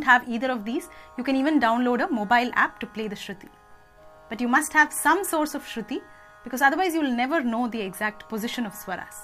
have either of these, you can even download a mobile app to play the shruti. But you must have some source of shruti because otherwise you will never know the exact position of swaras.